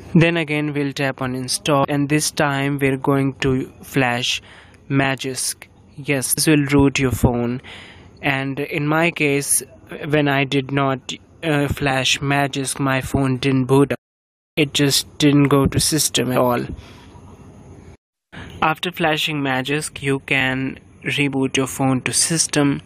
Then again we'll tap on install and this time we're going to flash Magisk. Yes, this will root your phone and in my case when I did not uh, flash Magisk my phone didn't boot it just didn't go to system all after flashing magisk you can reboot your phone to system